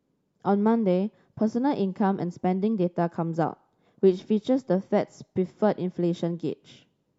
on Monday personal income and spending data comes out which features the Fed's preferred inflation gauge